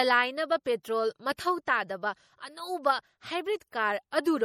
ꯆꯂꯥꯏꯅꯕ petrol ꯃꯊꯧ ꯇꯥꯗꯕ ꯑꯅꯧꯕ ꯍꯥꯏꯕ꯭ꯔꯤꯗ ꯀꯥꯔ ꯑꯗꯨꯔꯣ?